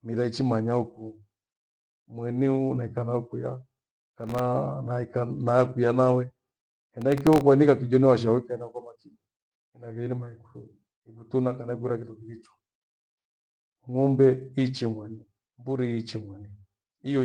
mira ichi manya uku mweniu naikana ukwiya kana naikwianae kenaikyo kueninga kijo naushauyi ukaye nae kwa makinyi. Inagheirima ikweyi ikutuna kana ikwira kindo kiicho. Ng'ombe iichi mwani, mburi ichi mwani hiyo